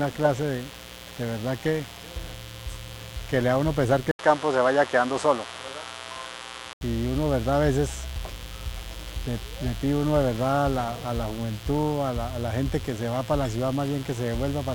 clase de... verdad que, que le da a uno pesar que el campo se vaya quedando solo. Y uno, verdad, a veces le, pide uno de verdad a la, juventud, a la, a la gente que se va para la ciudad, más bien que se devuelva para